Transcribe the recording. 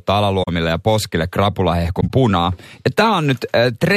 alaluomille ja poskille krapulahehkun punaa. Ja tämä on nyt